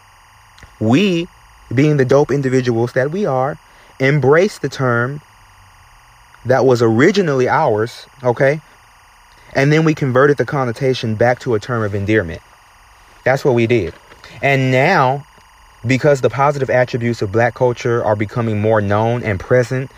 We, being the dope individuals that we are, embrace the term that was originally ours, okay? And then we converted the connotation back to a term of endearment. That's what we did. And now because the positive attributes of black culture are becoming more known and present